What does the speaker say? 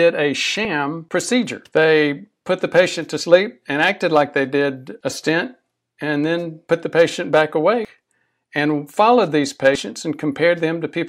did a sham procedure. They put the patient to sleep and acted like they did a stent and then put the patient back awake and followed these patients and compared them to people